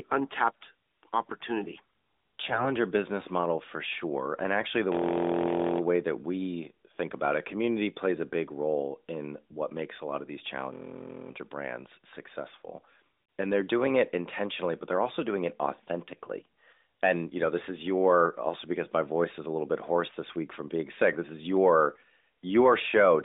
untapped opportunity. Challenger business model for sure, and actually the way that we think about it, community plays a big role in what makes a lot of these challenger brands successful. And they're doing it intentionally, but they're also doing it authentically and you know this is your also because my voice is a little bit hoarse this week from being sick this is your your show